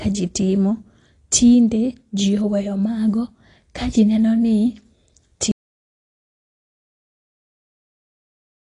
ka ji timo. Tinde ji oweyo mago kaji neno ni timo